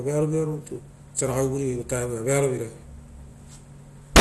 vearo vira rutu osia ragai uvurivoi votaevuoia.